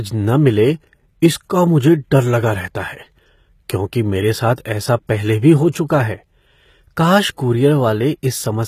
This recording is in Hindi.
न मिले इसका मुझे डर लगा रहता है क्योंकि मेरे साथ ऐसा पहले भी हो चुका है, काश कूरियर वाले इस समस्या